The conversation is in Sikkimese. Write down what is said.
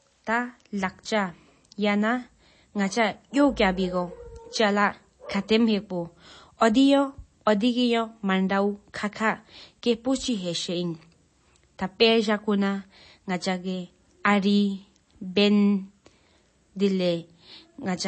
ཁ་ཁ་སྐེ་པོ་ཅི་ ཡེ་ཤ་ཨིན། ཐ་སྤེར་གདོག་ལྷ་མ་ལྗང་བྱ་ལྷ་བཀྐ་ལྷ་བ་ལྷང་ཐྱ་ལྷ་རྨ་དགདུ་ ལྗང་བྱ་ལྷ་སྟང་ཅི་ དགདུ་བཐ་ལཱ་ལྷ་འདི་ཨིན། ང་ཁ་གཡབ་ཨིན་